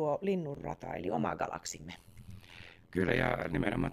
tuo linnunrata, eli oma galaksimme. Kyllä, ja nimenomaan tämä